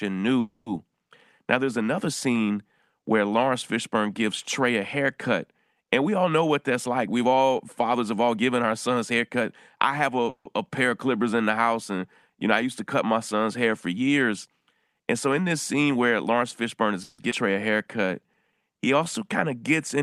and new. Now, there's another scene where Laurence Fishburne gives Trey a haircut. And we all know what that's like. We've all, fathers have all given our sons haircut. I have a, a pair of clippers in the house, and, you know, I used to cut my son's hair for years. And so, in this scene where Laurence Fishburne is giving Trey a haircut, he also kind of gets in